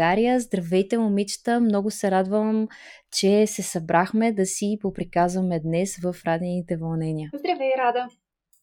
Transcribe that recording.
България. Здравейте, момичета! Много се радвам, че се събрахме да си поприказваме днес в радените вълнения. Здравей, Рада!